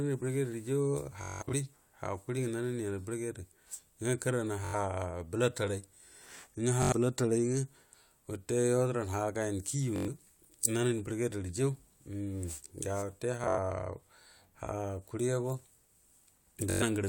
nani bərgedərə yow a ha kuri ha kuri ngə nani bərəyedi nga karrana bəlatarai nga ha bəlatarai nga wute yo dəran jau umn ga wute ba dana